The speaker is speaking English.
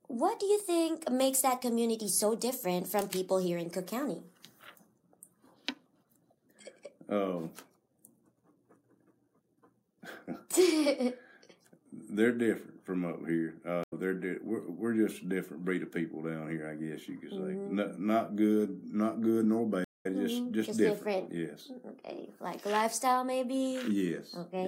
what do you think makes that community so different from people here in Cook County? Oh, they're different from up here. Uh, they're di- we're, we're just a different breed of people down here, I guess you could say. Mm-hmm. No, not good, not good nor bad. Just mm-hmm. just, just different. different. Yes. Okay, like lifestyle maybe. Yes. Okay.